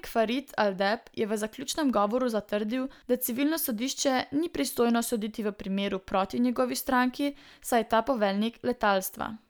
Farid al Deb je v zaključnem govoru zatrdil, da civilno sodišče ni pristojno soditi v primeru proti njegovi stranki, saj je ta poveljnik letalstva.